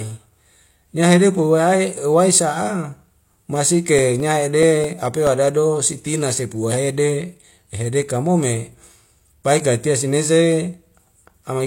nyahede puwai uwai sa'a masike nyahede apewadado sitina sepu wahede ehede kamome pai kaitia seneze